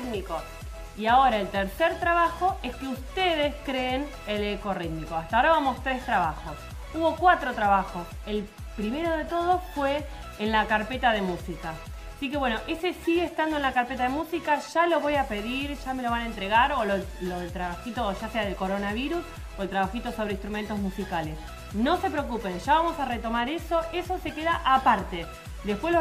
ecorrítmico. Y ahora el tercer trabajo es que ustedes creen el ecorrítmico. Hasta ahora vamos tres trabajos hubo cuatro trabajos. El primero de todos fue en la carpeta de música. Así que bueno, ese sigue estando en la carpeta de música, ya lo voy a pedir, ya me lo van a entregar, o lo, del trabajito, ya sea del coronavirus, o el trabajito sobre instrumentos musicales. No se preocupen, ya vamos a retomar eso, eso se queda aparte. Después lo